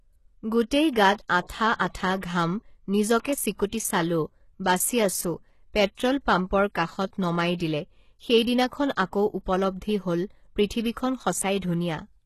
গোটেই গাত আঠা আঠা ঘাম নিজকে চিকুটি চালো বাচি আছো পেট্রল পাম্পৰ কাষত নমাই দিলে সেইদিনাখন আকৌ উপলদ্ধি হল পৃথিৱীখন সচাই ধুনীয়া